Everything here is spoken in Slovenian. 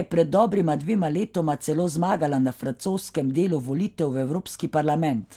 pred dobrima dvema letoma celo zmagala na francoskem delu volitev v Evropski parlament.